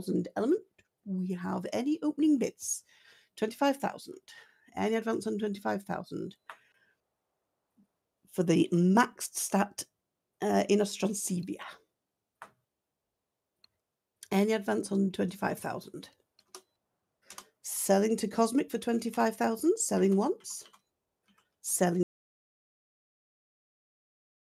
element. We have any opening bits, 25,000. Any advance on 25,000? For the maxed stat uh, Inostrancevia. Any advance on 25,000? selling to Cosmic for 25,000, selling once, selling